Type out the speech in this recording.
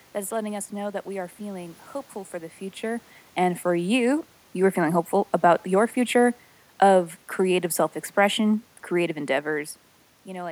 that is letting us know that we are feeling hopeful for the future. And for you, you are feeling hopeful about your future of creative self expression, creative endeavors. You know, like